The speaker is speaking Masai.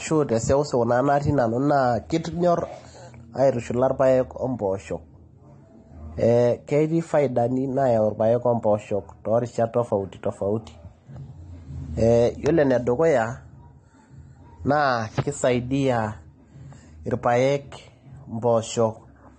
te sewsew natii nanu naa kenyorr aitushula ilpaek o mpoosho, ketii ifaidani nayau ilpaek oempoosho too rishat tofauti tofauti. Iyiolo enedukuya naa keisaidia ilpaek impoosho